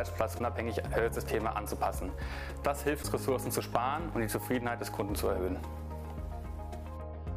arbeitsplatzunabhängig Hörsysteme anzupassen. Das hilft uns, Ressourcen zu sparen und die Zufriedenheit des Kunden zu erhöhen.